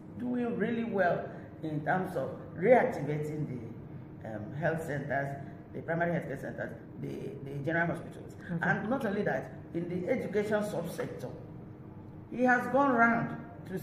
doing really well in terms of reactivating the um, health centers, the primary health care centers, the, the general hospitals. Okay. And not only that, in the education subsector, he has gone round to